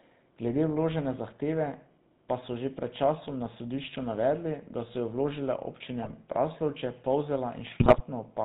Glede vložene zahteve pa so že pred časom na sodišču navedli, da so jo vložile občine Braslovče, Polzela in Šmartno ob